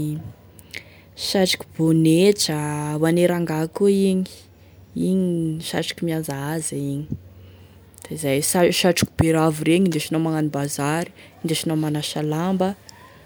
satroky bonetra, ho ane rangaha koa igny, igny satroky mihazahaza igny, da izay sa satroky be ravy regny indesinao manao bazary, indesinao manasa lamba,